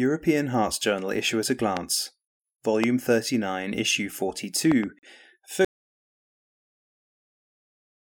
European Hearts Journal Issue at a Glance, Volume 39, Issue 42, focus syndromes